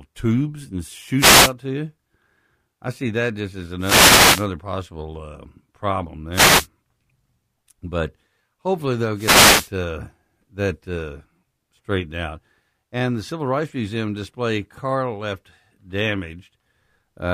tubes and shoot it out to you? I see that just as another another possible uh, problem there. But hopefully they'll get that uh, that uh, straightened out. And the Civil Rights Museum display car left damaged.